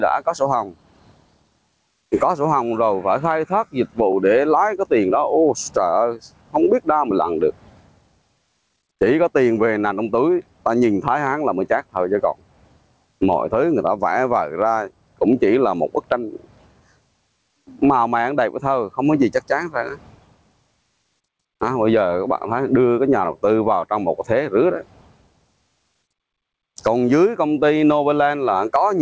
đã có sổ hồng có sổ hồng rồi phải khai thác dịch vụ để lái cái tiền đó ô trời ơi không biết đâu mà lần được chỉ có tiền về nằm trong túi ta nhìn thái hán là mới chát thôi chứ còn mọi thứ người ta vẽ vời ra cũng chỉ là một bức tranh màu mè đầy của thơ không có gì chắc chắn ra à, bây giờ các bạn thấy đưa cái nhà đầu tư vào trong một thế rứa đấy còn dưới công ty Novaland là có